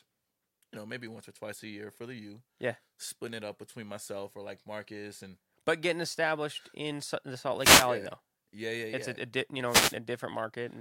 You know, maybe once or twice a year for the U. Yeah, splitting it up between myself or like Marcus and. But getting established in the Salt Lake Valley yeah. though. Yeah, yeah, yeah. It's a, a di- you know a different market,